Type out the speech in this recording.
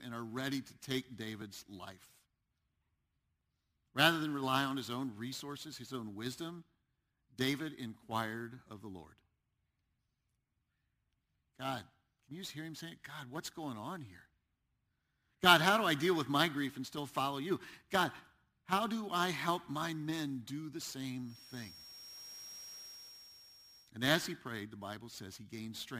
and are ready to take David's life. Rather than rely on his own resources, his own wisdom, David inquired of the Lord. God, can you just hear him saying, God, what's going on here? God, how do I deal with my grief and still follow you? God, how do I help my men do the same thing? And as he prayed, the Bible says he gained strength.